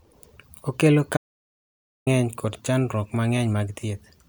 Okelo nang'eny kod chandruok mang'eny mag thieth.